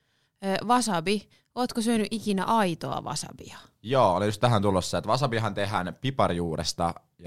Ö, wasabi, ootko syönyt ikinä aitoa wasabia? Joo, oli just tähän tulossa, että wasabihan tehdään piparjuuresta